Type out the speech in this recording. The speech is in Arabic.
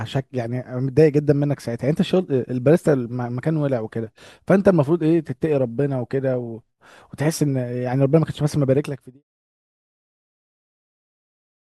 شك يعني انا متضايق جدا منك ساعتها يعني انت الشغل الباريستا الم- المكان ولع وكده فانت المفروض ايه تتقي ربنا وكده و... وتحس ان يعني ربنا ما كانش بس مبارك لك في دي عشان الحوار انك كنت ساعات بتشتغل في الشاش وكده